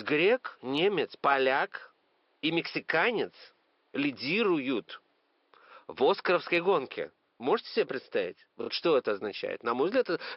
грек, немец, поляк и мексиканец лидируют в «Оскаровской гонке». Можете себе представить? Вот что это означает? На мой взгляд, это,